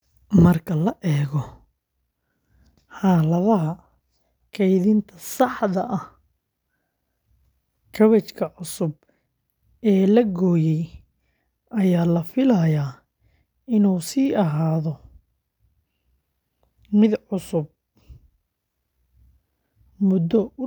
Marka la eego xaaladaha kaydinta saxda ah, kaabajka cusub ee la gooyey ayaa la filayaa inuu sii ahaado mid cusub muddo u